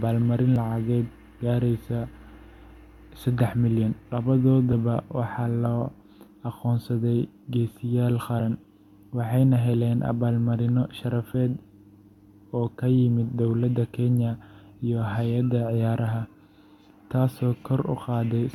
abaalmarino lacageed gaaraya Ksh sedex milyan. Labadoodaba waxaa loo aqoonsaday geesiyaal qaran, waxayna heleen abaalmarino sharafeed oo ka yimid dowladda Kenya iyo hay’adaha ciyaaraha, taasoo kor u qaaday